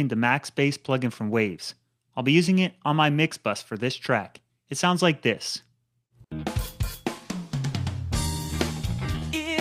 the MaxxBass plugin from Waves. I'll be using it on my mix bus for this track. It sounds like this.